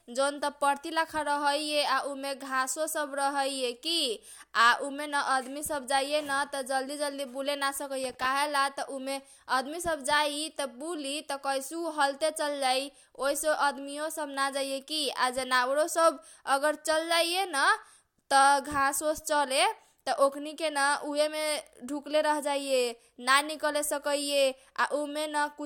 जौन परती लाखा रहैए आ उमे घाँसो सब रहैए की । आ उमेन आदमी सब जाइएन त जलदी जलदी बुले ना सकैए त काहेला त उमे आदमी सब जाइ त बुली त कैसहु हलते चल जाइ। ओइसे आदमीओ सब ना जाइए की । आ जनावरो सब अगर चल जाइए न त घाँस ओस चरे त ओकनीके न उहे मे डुकले रह जाइए। ना निकले सकैए आ उमेन